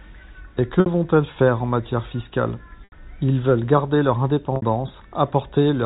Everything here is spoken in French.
Et que vont-elles faire en matière fiscale ? Ils veulent garder leur indépendance, apporter